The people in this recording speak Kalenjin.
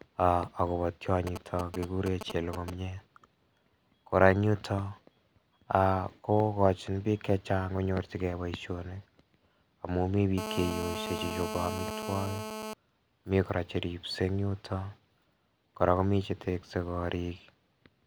akobo tianyiton kikuren chelokomiat en yuton kokochi bik chechang konyor boisionikkora komi cheteche korik